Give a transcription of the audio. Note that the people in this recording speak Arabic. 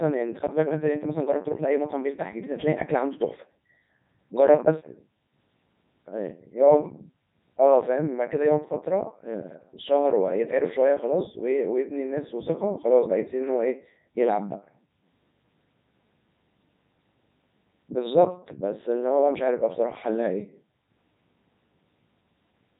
يعني انت خدت بالك من الحته دي انت مثلا جرب تروح لاي مطعم بيفتح جديد هتلاقي اكل عنده تحفه جرب بس آه، يقعد اه فاهم بعد كده يقعد فتره آه، شهر ويتعرف شويه خلاص وي- ويبني الناس وثقه خلاص بقى يبتدي ان هو ايه يلعب بقى بالظبط بس ان هو بقى مش عارف بقى بصراحه حلها ايه